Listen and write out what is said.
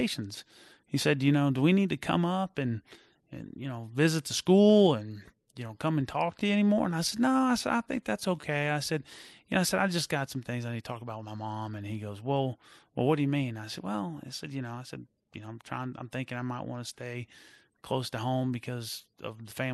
reservations. He said, you know, do we need to come up and, and you know, visit the school and, you know, come and talk to you anymore? And I said, no, I said, I think that's okay. I said, you know, I said, I just got some things I need to talk about with my mom. And he goes, well, well, what do you mean? I said, well, I said, you know, I said, you know, I'm trying, I'm thinking I might want to stay close to home because of the family